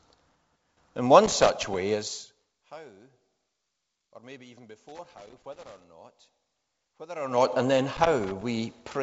And one such way is how, or maybe even before how, whether or not, whether or not, and then how we